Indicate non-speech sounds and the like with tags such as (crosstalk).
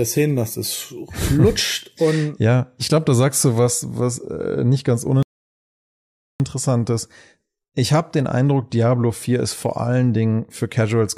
das hin, dass es das flutscht (laughs) und. ja, ich glaube, da sagst du was, was äh, nicht ganz Uninteressantes. Ich habe den Eindruck, Diablo 4 ist vor allen Dingen für Casuals